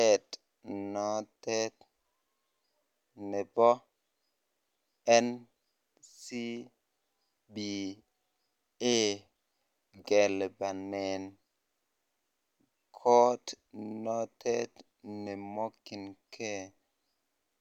oreet notet nebo NCBA kelibanen koot notet nemokyinge